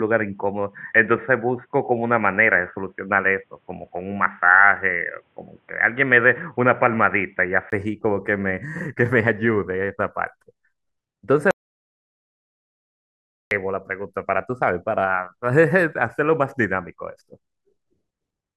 lugar incómodo, entonces busco como una manera de solucionar eso, como con un masaje, como que alguien me dé una palmadita y así como que me, que me ayude esa parte. Entonces, relevo la pregunta para, tú sabes, para hacerlo más dinámico esto.